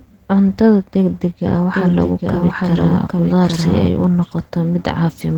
Cuntada degdega ah waxaa lagu kabi karaa khudaar si ay u noqoto mid caafimaad